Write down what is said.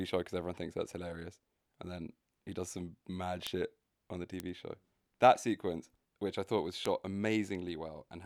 show because everyone thinks that's hilarious, and then he does some mad shit on the TV show. That sequence, which I thought was shot amazingly well, and